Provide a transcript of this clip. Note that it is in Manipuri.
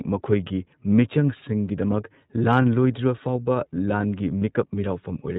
ꯃꯈꯣꯏꯒꯤ ꯃꯤꯆꯪꯁꯤꯡꯒꯤꯗꯃꯛ ꯂꯥꯟ ꯂꯣꯏꯗ꯭ꯔꯤꯕ ꯐꯥꯎꯕ ꯂꯥꯟꯒꯤ ꯃꯤꯀꯞ ꯃꯤꯔꯥꯎꯐꯝ